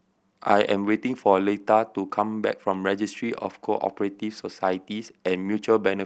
I am waiting for Leitha to come back from Registry of Co Operative Societies and Mutual Benefit